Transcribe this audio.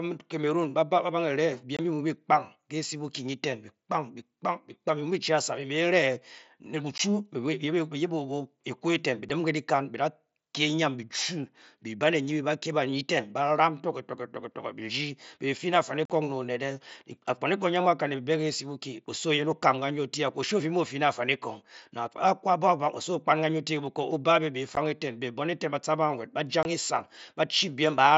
fiom canamon ba be pkang ke seo boki ibere be ju eyan be ke baiye teh ba tu be dong